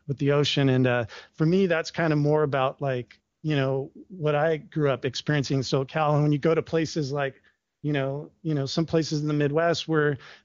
with the ocean. And uh, for me, that's kind of more about like, you know, what I grew up experiencing in SoCal. And when you go to places like, you know, you know, some places in the Midwest where